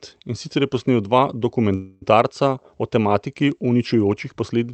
in sicer je posnel dva dokumentarca o tematiki uničujočih posledic vojn.